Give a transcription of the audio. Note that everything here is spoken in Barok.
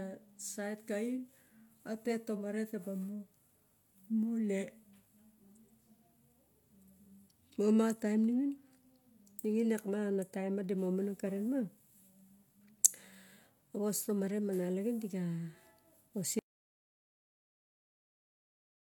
saet oin, a tet tomare taba mu ne. Mon ma taem ningin iak ma ana taem ma di momon karen iak ma, vos tamare ma, malaxin dixa osien vaine